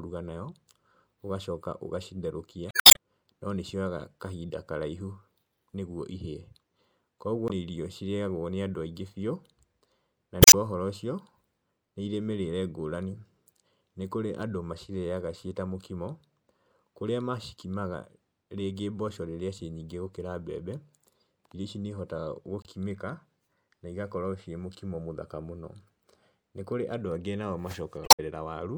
kũruga nayo, ũgacoka ũgacitherũkia no nĩ cioyaga kahinda karaihu nĩ guo ihĩe, Kũguo nĩ irio cirĩagwo nĩ andũ aingĩ biũ, na wa ũhoro ũcio, nĩ irĩ mĩrĩre ngũrani. Nĩ kũrĩ andũ macirĩaga ciĩ ta mokimo, kũrĩa macikimaga rĩngĩ mbosho rĩrĩa ciĩ nyingĩ gũkĩra mbembe, irio ici nĩ ihotaga gũkimĩka na igakorwo ciĩ mokimo mũthaka mũno. Nĩ kũrĩ andũ angĩ nao macokaga makongerera waru